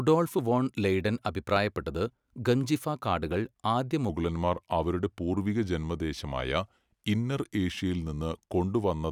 Rudolf von Leyden അഭിപ്രായപ്പെട്ടത്, ഗംജിഫ കാർഡുകൾ ആദ്യ മുഗളന്മാർ അവരുടെ പൂർവ്വിക ജന്മദേശമായ ഇന്നർ ഏഷ്യയിൽ നിന്ന്